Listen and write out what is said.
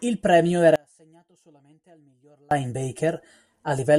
il premio era linebacker a livello